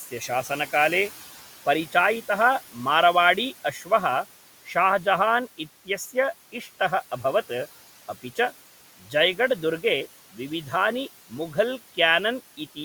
तस्य शासनकाले, परिचायितः मारवाड़ीअश्वः शाहजहान् इत्यस्य इष्टः अभवत्, अपि च जयगढ् दुर्गे विविधानि मुघल्क्यानन्